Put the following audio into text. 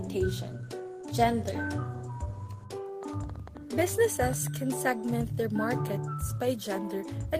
segmentation gender, Businesses can segment their markets by gender and